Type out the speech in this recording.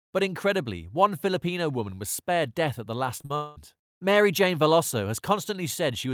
But incredibly, one Filipino woman was spared death at the last moment. Mary Jane Veloso has constantly said she was